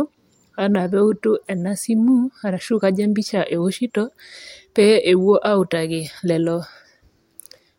anaa peutu ena simu arashu kajo empisha eoshoto pee ewuo autaki lelo